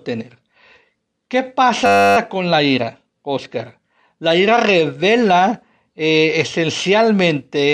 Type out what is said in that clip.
obtener. ¿Qué pasa con la ira, Oscar? La ira revela eh, esencialmente